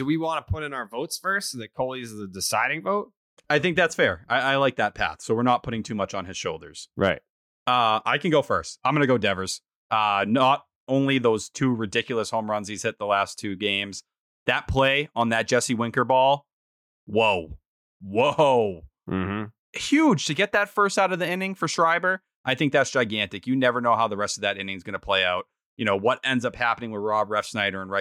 we want to put in our votes first so that Coley's the deciding vote? I think that's fair. I, I like that path. So we're not putting too much on his shoulders. Right. Uh, I can go first. I'm going to go Devers. Uh, not only those two ridiculous home runs he's hit the last two games, that play on that Jesse Winker ball, whoa, whoa. Mm-hmm. Huge to get that first out of the inning for Schreiber. I think that's gigantic. You never know how the rest of that inning is going to play out. You know, what ends up happening with Rob Refsnyder in right